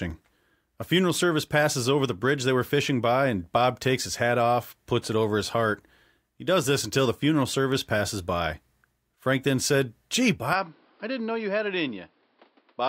A funeral service passes over the bridge they were fishing by, and Bob takes his hat off, puts it over his heart. He does this until the funeral service passes by. Frank then said, Gee, Bob, I didn't know you had it in you. Bob